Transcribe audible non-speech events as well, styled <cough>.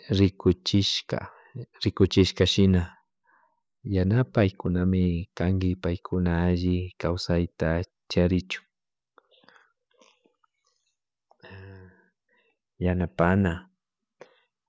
rikuchishka rikuchishka shina, yanapaykunami kanki paykuna alli kawsayta charichun <hesitation> yanapana